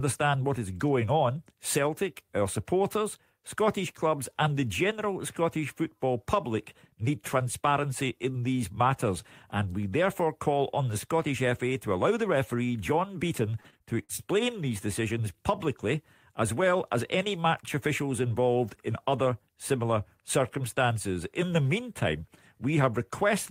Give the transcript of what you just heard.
understand what is going on, Celtic, our supporters, Scottish clubs and the general Scottish football public need transparency in these matters, and we therefore call on the Scottish FA to allow the referee, John Beaton, to explain these decisions publicly as well as any match officials involved in other similar circumstances. In the meantime, we have requested